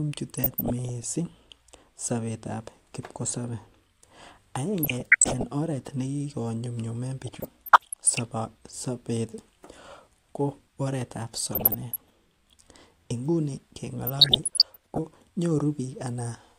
chutet missing sobetab kipkosobe aenge en oret nekikonyumnyumen bichu sobet ih ko oretab somanet nguni keng'ololi konyoru biik ana